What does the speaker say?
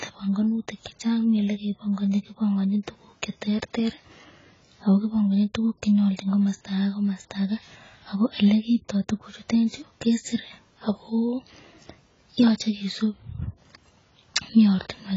bong'onutik chechang mii elee kebong'oni kibong'onchin tukuk cheterter ak ko kibong'onchin tukuk chenyolu en komosto ak ketukul kora a ko elekiribto tukuchutet kesiree ak koyoche kisip mii ortinwek